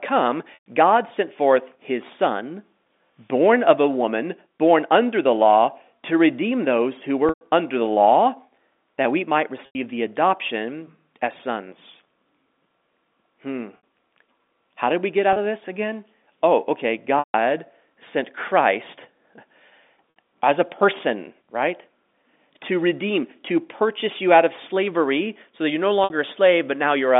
come, God sent forth his Son, born of a woman, born under the law, to redeem those who were under the law, that we might receive the adoption as sons. Hmm. How did we get out of this again? Oh, okay. God sent Christ as a person, right? To redeem, to purchase you out of slavery so that you're no longer a slave, but now you're